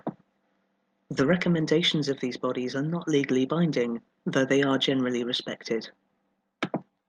The recommendations of these bodies are not legally binding, though they are generally respected.